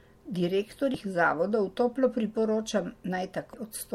Direktorjem zavodov toplo priporočam, naj takoj